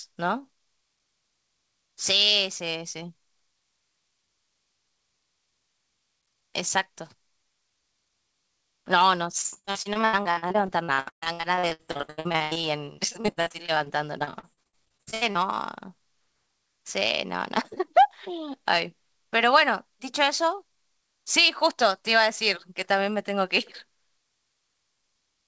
¿no? Sí, sí, sí, exacto. No, no, s- así no me dan ganas de levantar nada, me dan ganas de dormirme ahí en, mientras estoy levantando, no. Sí, no, sí, no, no. Ay. Pero bueno, dicho eso, sí, justo, te iba a decir que también me tengo que ir.